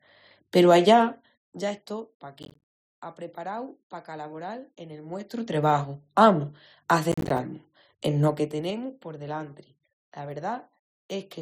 Peru ara ya estó paquí, apreparau pa calavoral en el muestru trebaju. Amus a central-mus enos que tenemus por delantri". La verdá es qu'es